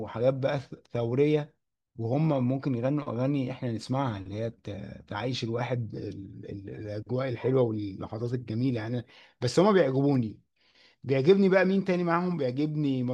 حاجات بقى ث- ثوريه وهم ممكن يغنوا اغاني احنا نسمعها اللي هي ت- تعيش الواحد ال- ال- الاجواء الحلوه واللحظات الجميله يعني بس هم بيعجبوني بيعجبني بقى مين تاني معاهم بيعجبني